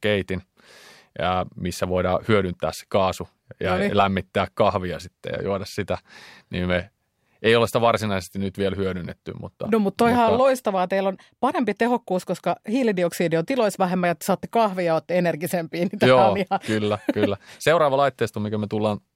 – ja missä voidaan hyödyntää se kaasu ja niin. lämmittää kahvia sitten ja juoda sitä, niin me ei ole sitä varsinaisesti nyt vielä hyödynnetty. Mutta, no mutta toihan mutta... on loistavaa. Teillä on parempi tehokkuus, koska hiilidioksidi on tiloissa vähemmän ja te saatte kahvia ja energisempiä. Niin Joo, on ihan... kyllä, kyllä. Seuraava laitteisto, mikä me tullaan